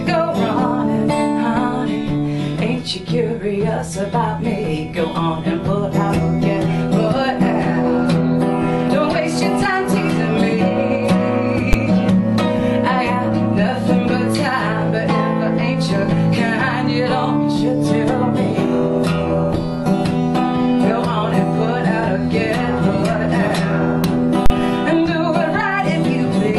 go on and Ain't you curious about me? Go on and put out your